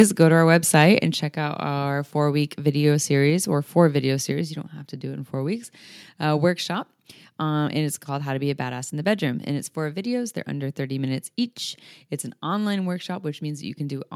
go to our website and check out our four week video series or four video series. You don't have to do it in four weeks uh, workshop um, and it's called How to Be a Badass in the Bedroom. And it's four videos, they're under 30 minutes each. It's an online workshop, which means that you can do